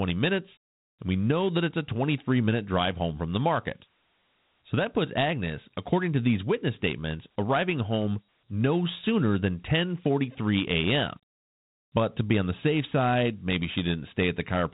20 minutes, and we know that it's a 23 minute drive home from the market. So that puts Agnes, according to these witness statements, arriving home no sooner than 10:43 a.m. But to be on the safe side, maybe she didn't stay at the